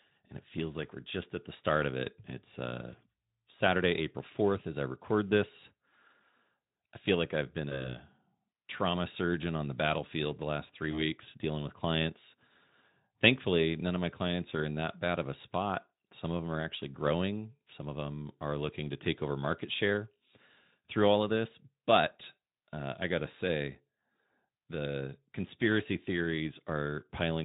and it feels like we're just at the start of it. It's uh, Saturday, April 4th, as I record this. I feel like I've been a trauma surgeon on the battlefield the last three weeks dealing with clients. Thankfully, none of my clients are in that bad of a spot. Some of them are actually growing, some of them are looking to take over market share through all of this, but uh, I gotta say, the conspiracy theories are piling